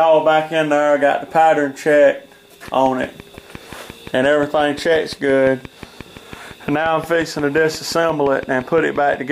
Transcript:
all back in there. I got the pattern checked on it. And everything checks good. And now I'm fixing to disassemble it and put it back